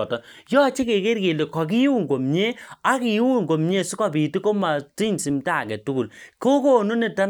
yoche keker kele kokiun komie ak kiun komie sikopitkomotiny simto aketugul kogonu nitokany